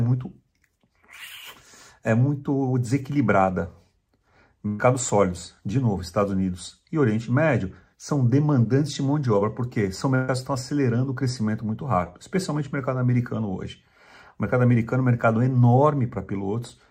muito é muito desequilibrada. Mercados sólidos, de novo, Estados Unidos e Oriente Médio, são demandantes de mão de obra, porque são mercados que estão acelerando o crescimento muito rápido, especialmente o mercado americano hoje. O mercado americano é um mercado enorme para pilotos